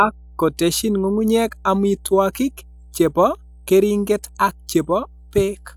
Ak kotesyin ng'ung'unyek amitwogik che po keriinget ak che po peek.